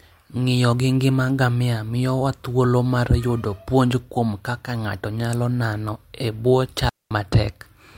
Ng'iyo gi ngima ngamia miyowa thuolo mar yudo puonj kuom kaka ng'ato nyalo nano e bwo chal matek.